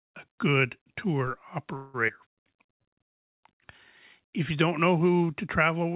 a good tour operator. If you don't know who to travel